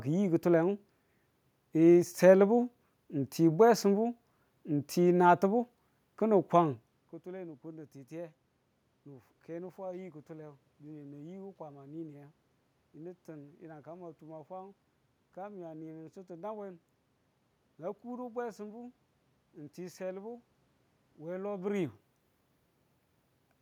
ku yi kutule ng selibu ng ti bwesibu ng ti natubu ki̱nin kwa, kutule ni kun ni titiye ng ke ni fwa yi kutule dine nan yiwu Kwama a nini̱ne yinu ti̱n yina ka ma tuma fwa ng, ka mwa mwan soto da we we kudu bwesumu ng ti selubu we lo bi̱ri